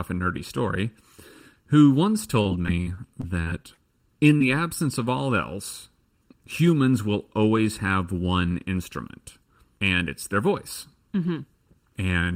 off a nerdy story who once told me that in the absence of all else, humans will always have one instrument, and it's their voice. Mm-hmm. And